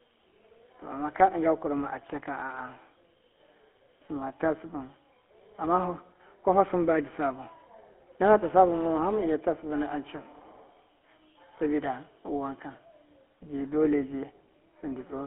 to ama ka ɗɨnga ndu kurɨma accaka, a a sɨma ta sɨptɨn ama kwafa sɨn badɨ sabau, dan fata saba mau fama iya ta sɨpɨna accau sabida wanka ji dole ji sɨn dɨ tsɨru